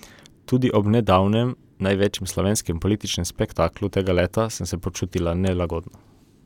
Tudi ob nedavnem največjem slovenskem političnem spektaklu tega leta sem se počutila nelagodno.